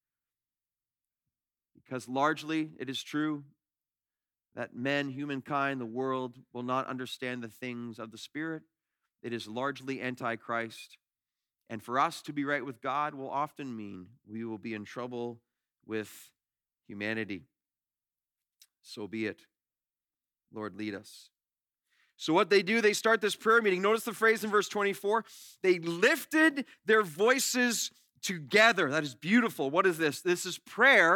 Because largely, it is true that men, humankind, the world will not understand the things of the Spirit that is largely antichrist. And for us to be right with God will often mean we will be in trouble with humanity. So be it. Lord, lead us. So, what they do, they start this prayer meeting. Notice the phrase in verse 24 they lifted their voices together. That is beautiful. What is this? This is prayer,